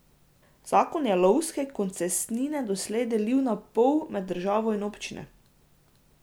Zakon je lovske koncesnine doslej delil na pol med državo in občine.